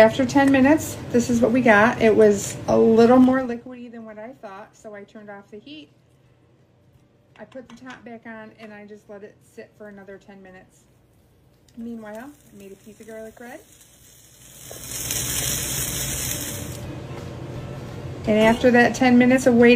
after 10 minutes, this is what we got. It was a little more liquidy than what I thought, so I turned off the heat. I put the top back on and I just let it sit for another 10 minutes. Meanwhile, I made a piece of garlic bread. And after that 10 minutes of waiting